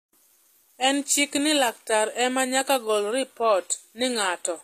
en chik ni laktar ema nyaka gol ripot ni ngato